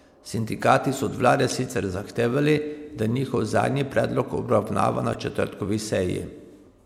Sindikati so od vlade sicer zahtevali, da njihov zadnji predlog obravnava na četrtkovi seji.